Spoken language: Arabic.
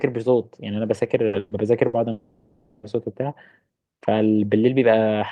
بصوت يعني انا بذاكر لما بذاكر بقعد صوت وبتاع فبالليل بيبقى